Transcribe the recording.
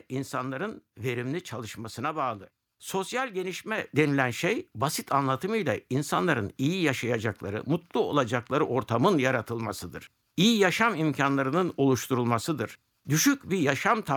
insanların verimli çalışmasına bağlı. Sosyal gelişme denilen şey basit anlatımıyla insanların iyi yaşayacakları, mutlu olacakları ortamın yaratılmasıdır. İyi yaşam imkanlarının oluşturulmasıdır. Düşük bir yaşam